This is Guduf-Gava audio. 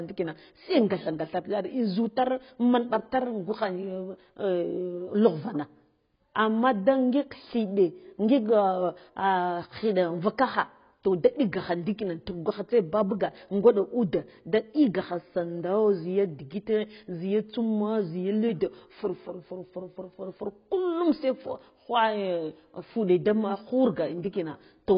ndikina se gatha gathene in zutar man ɓar tar in gugha ingvana amma da ngik thiɗe ngik khiɗe vuka kha toda ɗigakha ndikina tughwakha se babuga gwaɗa ude da ɗigakha sando jiya digite ziya tsummo ziya leda fur fur fur fur fur fur kullum se fu kwaya fuɗe da khurga in ndikina toh